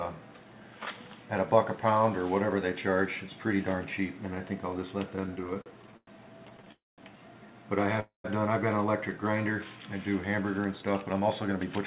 uh, at a buck a pound or whatever they charge, it's pretty darn cheap and I think I'll just let them do it. But I have done, I've got an electric grinder, I do hamburger and stuff, but I'm also going to be